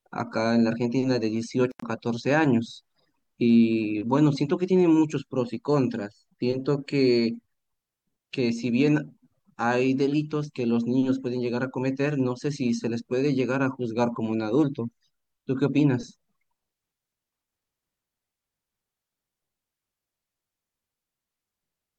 acá en la Argentina de 18 a 14 años. Y bueno, siento que tiene muchos pros y contras. Siento que, que si bien hay delitos que los niños pueden llegar a cometer, no sé si se les puede llegar a juzgar como un adulto. ¿Tú qué opinas?